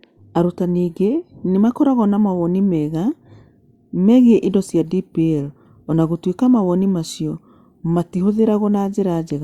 Arutani aingĩ nĩ makoragwo na mawoni mega megiĩ indo cia DPL, o na gũtuĩka mawoni macio matihũthagĩrũo na njĩra njega.